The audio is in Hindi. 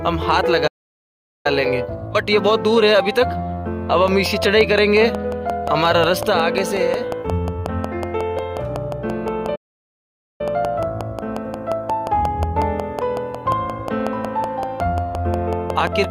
हम हाथ लगा लेंगे बट ये बहुत दूर है अभी तक अब हम इसी चढ़ाई करेंगे हमारा रास्ता आगे से है आखिरकार दोस्तों हम पहुंच गए